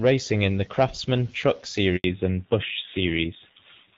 racing in the Craftsman Truck Series and Busch Series.